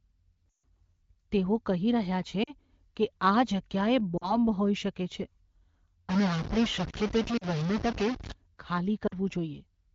તેઓ કહી રહ્યા છે કે આ જગ્યાએ બોમ્બ હોઈ શકે છે અને આપણે શક્ય તેટલી વહેલી તકે ખાલી કરવું જોઈએ.